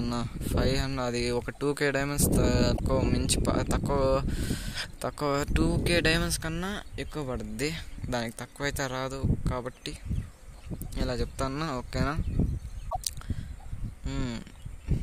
కదన్నా five hundred అది ఒక టూ కే డైమండ్స్ తక్కువ మించి తక్కువ తక్కువ టూ కే డైమండ్స్ కన్నా ఎక్కువ పడుద్ది దానికి తక్కువ అయితే రాదు కాబట్టి ఇలా చెప్తాను ఓకేనా